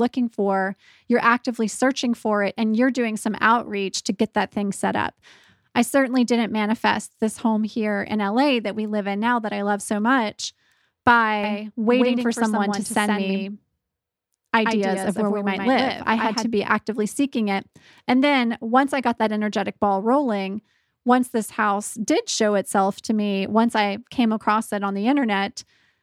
looking for. You're actively searching for it and you're doing some outreach to get that thing set up. I certainly didn't manifest this home here in LA that we live in now that I love so much by waiting for someone to send me ideas of where we might live. I had to be actively seeking it. And then once I got that energetic ball rolling, once this house did show itself to me, once I came across it on the internet,